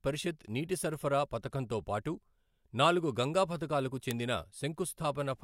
పరిషత్ నీటి సరఫరా పథకంతో పాటు నాలుగు గంగా పథకాలకు చెందిన శంకుస్థాపన